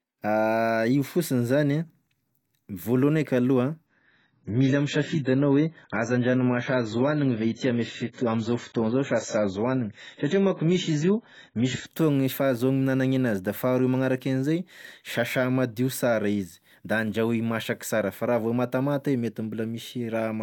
Io fosiny zany ah, voalohany eky aloha, mila misafidy anao oe hazandranomasy azo oanigny ve ity ame fitoa- amizao fotoa zao sa s'azo oanigny, satria manko misy izy io, misy fotoa gne fahazoa minanagne anazy da faharoa magnarake anizay sasà madio sara izy da andrahoy masaky sara fa raha vo matamata i mety mbola misy raha